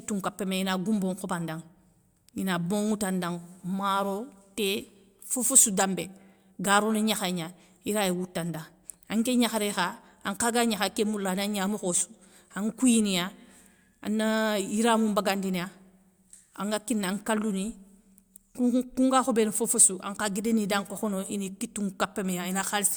ikitou nkapmé ina goumbo nkhoba ndaŋa, ina bon nŋwouta ndanŋ, maro, té. fofossou dambé. garone gnakha gna iray wouta nda. Anké gnakharé kha, ankha ga gnakha ké moula anagna mokhossou, an kouyiniya, ana yiramou mbagandiniya, anga kina nkalou ni koun kounga khobéné fofossou, ankha guidani da nkhokhono, ini kitou nkapouméya ina khalissi